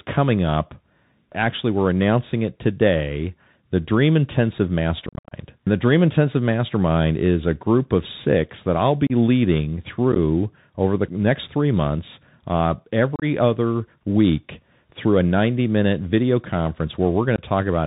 coming up. Actually, we're announcing it today the Dream Intensive Mastermind. And the Dream Intensive Mastermind is a group of six that I'll be leading through over the next three months, uh, every other week, through a 90 minute video conference where we're going to talk about